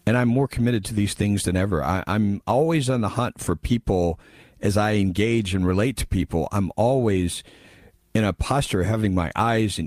and I'm more committed to these things than ever. I, I'm always on the hunt for people as I engage and relate to people, I'm always in a posture of having my eyes and